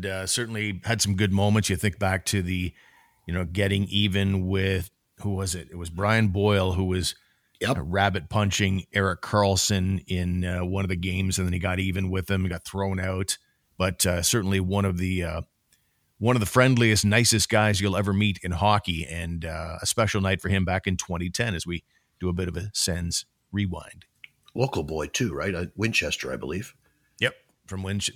uh, certainly had some good moments. You think back to the, you know, getting even with who was it? It was Brian Boyle who was yep. Uh, rabbit punching Erik Karlsson in uh, one of the games, and then he got even with him. He got thrown out but uh, certainly one of the uh, one of the friendliest, nicest guys you'll ever meet in hockey, and uh, a special night for him back in 2010 as we do a bit of a Sens rewind. Local boy too, right? Uh, Winchester, I believe. Yep, from Win-